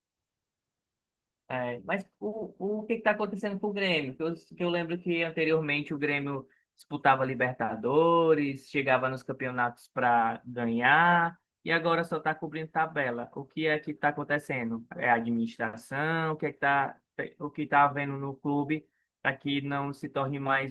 É, mas o, o que está acontecendo com o Grêmio? Que eu, que eu lembro que anteriormente o Grêmio disputava Libertadores, chegava nos campeonatos para ganhar, e agora só está cobrindo tabela. O que é que está acontecendo? É a administração? O que é que tá, o que está havendo no clube para que não se torne mais